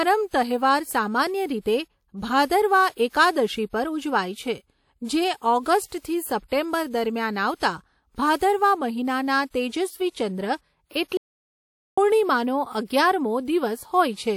કરમ તહેવાર સામાન્ય રીતે ભાદરવા એકાદશી પર ઉજવાય છે, જે ઑગસ્ટથી સપ્ટેમ્બર દરમિયાન આવતા ભાદરવા મહિનાના તેજસ્વી ચંદ્ર એટલે પૂર્ણિમાનો અગિયારમો દિવસ હોય છે.